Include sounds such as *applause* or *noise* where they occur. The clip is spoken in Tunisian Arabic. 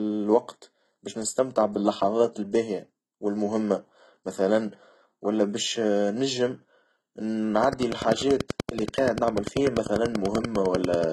الوقت باش نستمتع باللحظات الباهية والمهمة مثلًا، ولا باش *hesitation* نجم نعدي الحاجات اللي قاعد نعمل فيه مثلًا مهمة والا